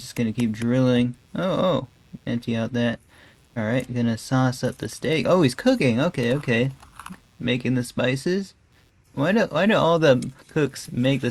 just gonna keep drilling. Oh, oh. Empty out that. Alright, gonna sauce up the steak. Oh, he's cooking. Okay, okay. Making the spices. Why do, why do all the cooks make the